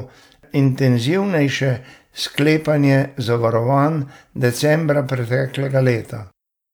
intenzivnejše sklepanje zavarovanj decembra preteklega leta.